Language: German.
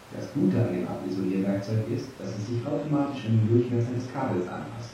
Das Gute an dem Abisolierwerkzeug ist, dass es sich automatisch an den Durchmesser des Kabels anpasst.